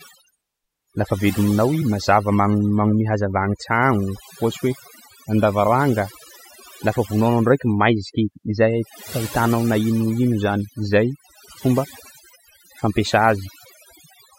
lafa velominao i mazava magn- magnome hazava gny tsagno ohatsy hoe an-davaranga. Lafa vonoanao ndraiky maiziky izay tsy ahitanao na ino ino zany, zay fomba fampiasa azy.